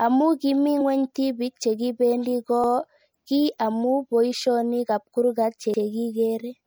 Ak amu kimii ng'weny tipik che kipendi ko kii amu poishonik ab kurgat che kikere